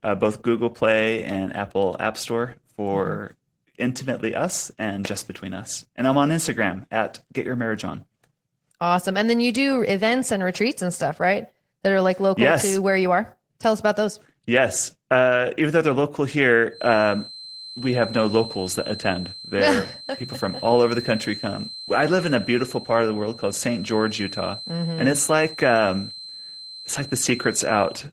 uh, both Google Play and Apple App Store, for mm-hmm. Intimately Us and Just Between Us. And I'm on Instagram at Get Your Marriage On. Awesome. And then you do events and retreats and stuff, right? That are like local yes. to where you are. Tell us about those. Yes. Uh, even though they're local here, um, we have no locals that attend. There, people from all over the country come. I live in a beautiful part of the world called St. George, Utah, mm-hmm. and it's like um, it's like the secret's out,